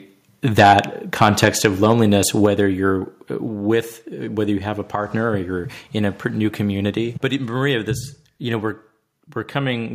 that context of loneliness whether you're with whether you have a partner or you're in a new community but maria this you know we're we're coming